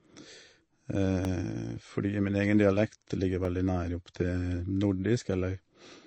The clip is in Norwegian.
Fordi min egen dialekt ligger veldig nær opptil nordisk, eller